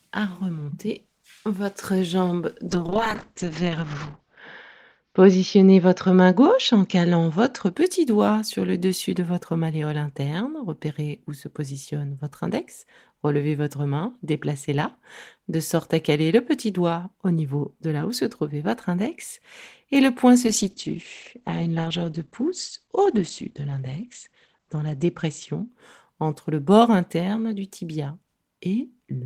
à remonter votre jambe droite vers vous. Positionnez votre main gauche en calant votre petit doigt sur le dessus de votre malléole interne. Repérez où se positionne votre index. Relevez votre main, déplacez-la, de sorte à caler le petit doigt au niveau de là où se trouvait votre index. Et le point se situe à une largeur de pouce au-dessus de l'index, dans la dépression entre le bord interne du tibia et le